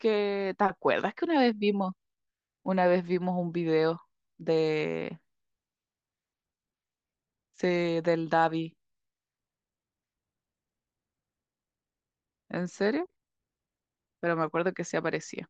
que, ¿te acuerdas que una vez vimos? Una vez vimos un video de, sí, del Davi. ¿En serio? Pero me acuerdo que sí aparecía.